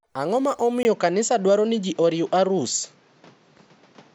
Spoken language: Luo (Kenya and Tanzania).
Ang`o ma omiyo kanisa dwaro ni ji oriw arus?